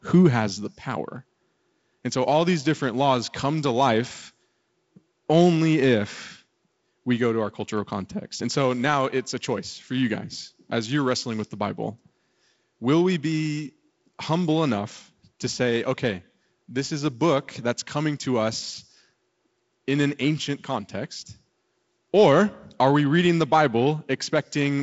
who has the power. And so all these different laws come to life only if we go to our cultural context. And so now it's a choice for you guys as you're wrestling with the Bible. Will we be humble enough to say, okay, this is a book that's coming to us in an ancient context? Or are we reading the Bible expecting